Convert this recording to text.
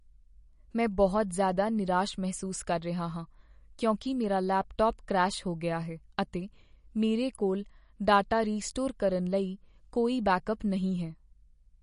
ਮੈਂ ਬਹੁਤ ਜ਼ਿਆਦਾ ਨਿਰਾਸ਼ ਮਹਿਸੂਸ ਕਰ ਰਿਹਾ ਹਾਂ ਕਿਉਂਕਿ ਮੇਰਾ ਲੈਪਟਾਪ ਕਰੈਸ਼ ਹੋ ਗਿਆ ਹੈ, ਅਤੇ ਮੇਰੇ ਕੋਲ ਡਾਟਾ ਰੀਸਟੋਰ ਕਰਨ ਲਈ ਕੋਈ ਬੈਕਅੱਪ ਨਹੀਂ ਹੈ।